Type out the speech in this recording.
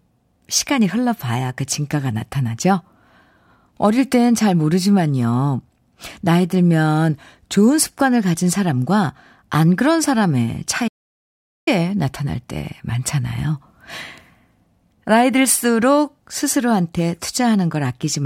시간이 흘러봐야 그 진가가 나타나죠. 어릴 땐 잘 모르지만요 나이 들면 좋은 습관을 가진 사람과 안 그런 사람의 차이가 크게 나타날 때 많잖아요. 나이 들수록 스스로한테 투자하는 걸 아끼지